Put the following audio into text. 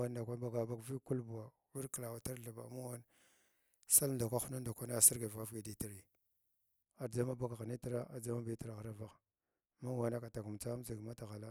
wand ndakwan ɓaga ɓag kvig kul buwa, ɦyəy klatar thaba, mung wa saldakwah ndakwai asirgai kvavaki dittri adʒama bakgh adʒama na itr ghravagh mung wana nɓatag imtsa imtsig matshala